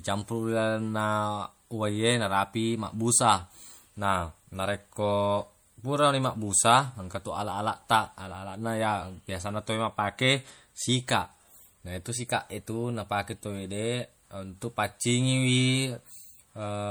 icampuruq rilalenna uwaiye narapi mabbusa. Na narekko purani mabbusa engkatu alaq-alaqtaq alaq-alaqna ya biasanna tawwe mappake sikaq. Na yetu sikaq etu napake tawwede untuq paccingiwi